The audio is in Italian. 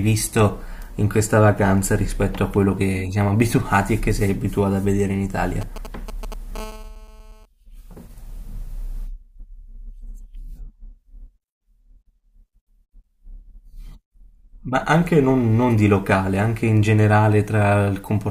visto in questa vacanza rispetto a quello che siamo abituati e che sei abituato a vedere in Italia. Ma anche non, non di locale, anche in generale tra il